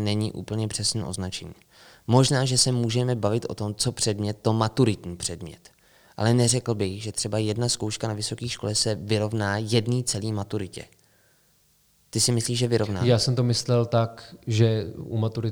není úplně přesné označení. Možná, že se můžeme bavit o tom, co předmět, to maturitní předmět ale neřekl bych, že třeba jedna zkouška na vysoké škole se vyrovná jedný celý maturitě. Ty si myslíš, že vyrovná? Já jsem to myslel tak, že u maturity